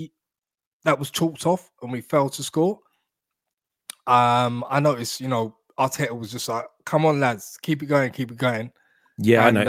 that was chalked off and we failed to score, um, I noticed, you know, Arteta was just like, "Come on, lads, keep it going, keep it going." Yeah, and, I